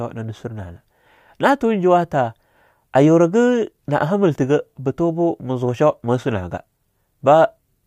surnah nah. Na tuta eing juwa tha a yurah geh na'a hamiltha gah bah tubu mah zoo show mah sunah gah bah